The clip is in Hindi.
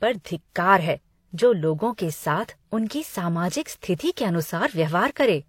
पर धिक्कार है जो लोगों के साथ उनकी सामाजिक स्थिति के अनुसार व्यवहार करे।